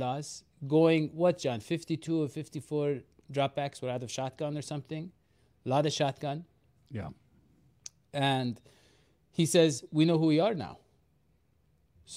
loss, going what John, 52 or 54 dropbacks were out of shotgun or something, a lot of shotgun. Yeah. And he says, "We know who we are now."